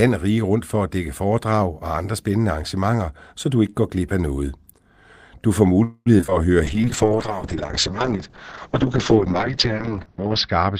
land og rige rundt for at dække foredrag og andre spændende arrangementer, så du ikke går glip af noget. Du får mulighed for at høre hele foredraget eller arrangementet, og du kan få en marketerning, vores skarpe